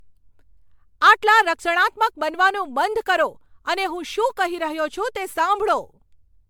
આટલા રક્ષણાત્મક બનવાનું બંધ કરો અને હું શું કહી રહ્યો છું, તે સાંભળો.